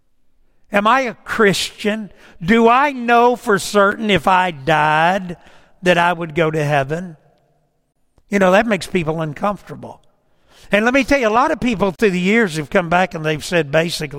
Am I a Christian? Do I know for certain if I died that I would go to heaven? You know, that makes people uncomfortable. And let me tell you, a lot of people through the years have come back and they've said basically